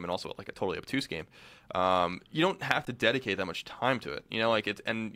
and also like a totally obtuse game, um, you don't have to dedicate that much time to it. You know, like it's and